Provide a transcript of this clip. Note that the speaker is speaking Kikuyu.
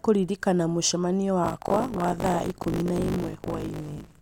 kũririkana mũcemanio wakwa wa thaa ikũmi na ĩmwe hwaĩ-inĩ.